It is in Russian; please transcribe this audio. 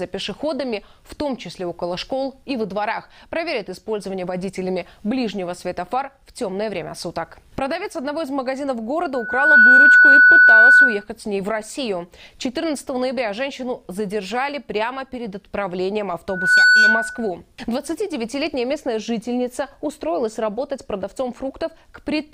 за пешеходами, в том числе около школ и во дворах. Проверят использование водителями ближнего света фар в темное время суток. Продавец одного из магазинов города украла выручку и пыталась уехать с ней в Россию. 14 ноября женщину задержали прямо перед отправлением автобуса на Москву. 29-летняя местная жительница устроилась работать продавцом фруктов к